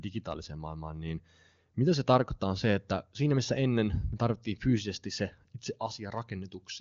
digitaaliseen maailmaan, niin mitä se tarkoittaa on se, että siinä missä ennen me tarvittiin fyysisesti se itse asia rakennetuksi,